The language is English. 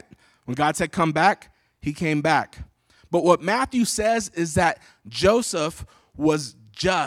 When God said come back, he came back. But what Matthew says is that Joseph was